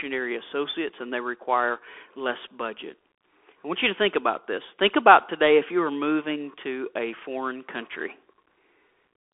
missionary associates and they require less budget. I want you to think about this. Think about today if you were moving to a foreign country.